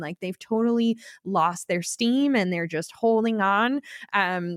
Like they've totally lost their steam and they're just holding on. Um,